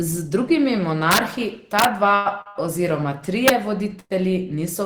Z drugimi monarhi ta dva oziroma trije voditelji niso